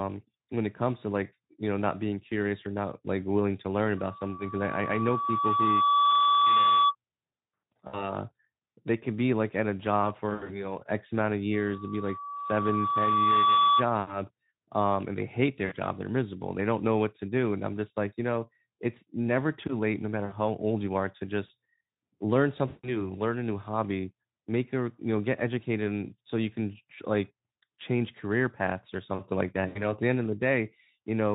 um when it comes to like, you know, not being curious or not like willing to learn about something because I I I know people who, you know, uh they could be like at a job for, you know, X amount of years, it'd be like seven, ten years at a job, um, and they hate their job, they're miserable, they don't know what to do. And I'm just like, you know, it's never too late, no matter how old you are, to just learn something learn a new hobby, make a, you know, get educated and so you can like change career paths or something like that. at the end of the day, you know,